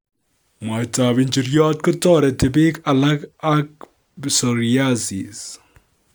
Mwaitab injiriot kotereti bik alak ak psoriasis